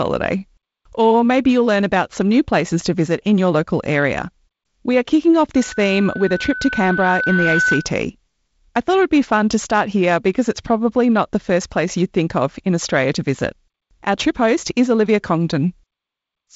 holiday. Or maybe you'll learn about some new places to visit in your local area. We are kicking off this theme with a trip to Canberra in the ACT. I thought it would be fun to start here because it's probably not the first place you'd think of in Australia to visit. Our trip host is Olivia Congdon, so